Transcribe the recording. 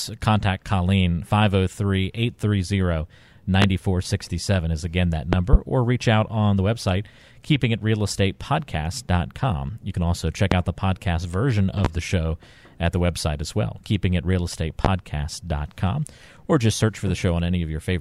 contact Colleen 503 830 9467 is again that number, or reach out on the website, keepingitrealestatepodcast.com. You can also check out the podcast version of the show at the website as well, keepingitrealestatepodcast.com or just search for the show on any of your favorite